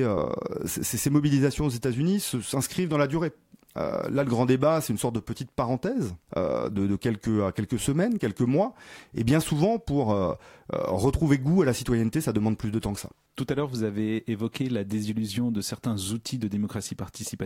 ces mobilisations aux États-Unis s'inscrivent dans la durée. Euh, là, le grand débat, c'est une sorte de petite parenthèse euh, de, quelques, semaines, quelques mois. Et bien souvent, pour euh, retrouver goût à la citoyenneté, ça demande plus de temps que ça. Tout à l'heure, vous avez évoqué la désillusion de certains outils de démocratie participative.